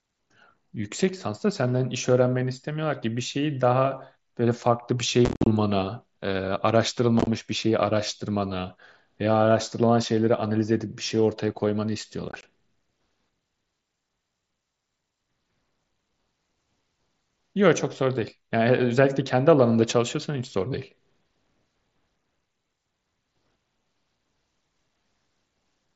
Yüksek lisansta senden iş öğrenmeni istemiyorlar ki bir şeyi daha böyle farklı bir şey bulmana, e, araştırılmamış bir şeyi araştırmana veya araştırılan şeyleri analiz edip bir şey ortaya koymanı istiyorlar. Yok çok zor değil. Yani e, özellikle kendi alanında çalışıyorsan hiç zor değil.